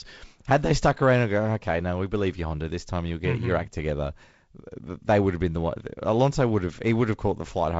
had they stuck around and go, okay, no, we believe you, Honda. This time you'll get mm-hmm. your act together. They would have been the one. Alonso would have. He would have caught the flight